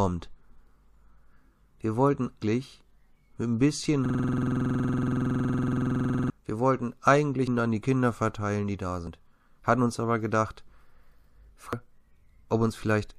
kommt. Wir wollten eigentlich mit ein bisschen Wir wollten eigentlich an die Kinder verteilen, die da sind. Hatten uns aber gedacht, fragen wir, ob uns vielleicht